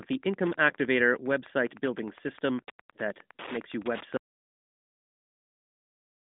the Income Activator website building system that makes you websites